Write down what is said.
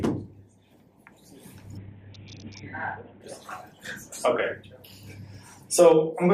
Okay. So I'm